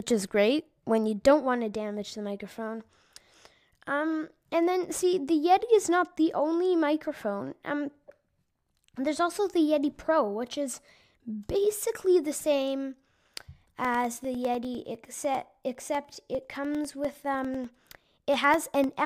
which is great when you don't want to damage the microphone. Um, and then see, the Yeti is not the only microphone. Um, and there's also the Yeti Pro, which is basically the same as the Yeti, except except it comes with um, it has an